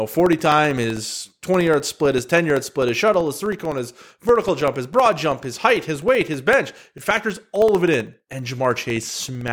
know, 40 time, his 20 yard split, his 10 yard split, his shuttle, his three cone, his vertical jump, his broad jump, his height, his weight, his bench. It factors all of it in. And Ja'Marr Chase smashed